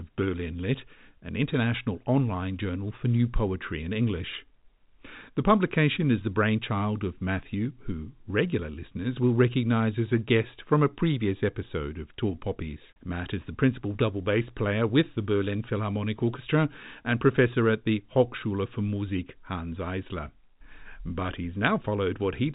of Berlin Lit, an international online journal for new poetry in English. The publication is the brainchild of Matthew, who regular listeners will recognize as a guest from a previous episode of Tall Poppies. Matt is the principal double bass player with the Berlin Philharmonic Orchestra and professor at the Hochschule für Musik Hanns Eisler. But he's now followed what he